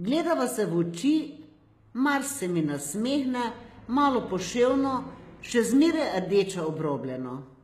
Gledava se v oči, Mars se mi nasmehne, malo poševno, še zmeraj rdeče obrobljeno.